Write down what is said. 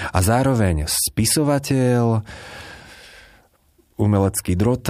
a zároveň spisovateľ, umelecký